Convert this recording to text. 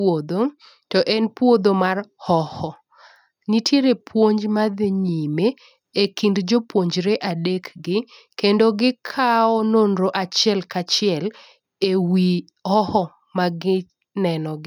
puodho, to en puodho mar hoho. Nitiere puonj madhi nyime ekind jopuonjre adekgi kendo gikao nonro achiel kachiel ewi hoho magi neno